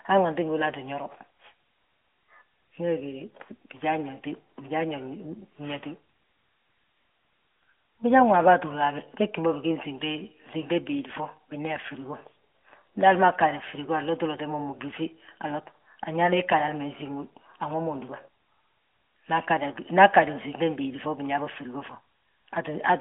han gantí wilaa ttin yori wi, wee gí bijaan yo ma nyaa tiw. Biñaŋ waabo aa ttúur habe, bég gím bo bigii fnsíŋtem béedi fo, biyaa firigo. Ndi hali maa ggaadi firigo anlotu lote, momu blúŧi, blúŧi alot anyaana ii ggaade alama insíŋwi, anwomiwi undúba. Ndaa ggaade fnsíŋtem béedi fo, binyaa fi firigo fo, aa